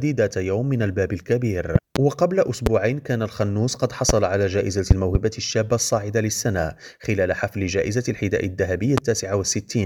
ذات يوم من الب الباب الكبير وقبل أسبوعين كان الخنوس قد حصل على جائزة الموهبة الشابة الصاعدة للسنة خلال حفل جائزة الحذاء الذهبي التاسع والستين